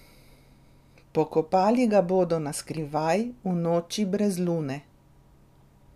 Pokopali ga bodo na skrivaj, v noči brez lune.